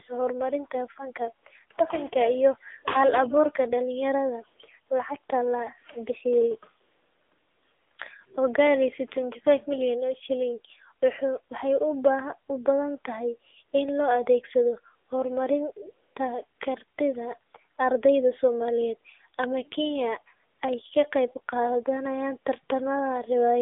horumarinta fanka, dhaqanka, iyo hal-abuurka dhallinyarada. Lacagta la bixiyay, oo gaaraysa lawatan iyo shan milyan oo shilin, waxay u badan tahay in loo adeegsado horumarinta kartida ardayda Soomaaliyeed ama Kenyan ah ee ka qayb qaadanaya tartamada